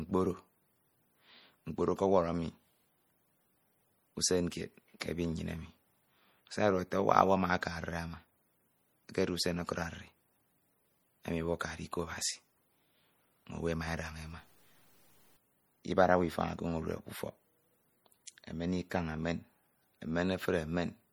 mkporo. Mkporo ọkọwọrọ mi usen kied ke ebi nnyin emi usen oro ata adiwak owu ama aka adiri ama edi usen emi ata adiwak owu akade adiri edi usen iko Abasi mm'owu ema adaña ema ibad owu emi okonyuñ oduk k'ufọk emen ikañ emen emen efid emen